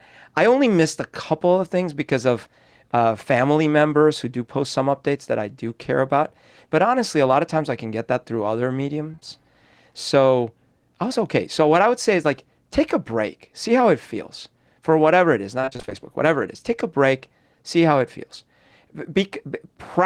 I only missed a couple of things because of uh, family members who do post some updates that I do care about. But honestly, a lot of times I can get that through other mediums. So I was okay. So what I would say is like, take a break, see how it feels for whatever it is, not just Facebook, whatever it is. Take a break, see how it feels. Be, be,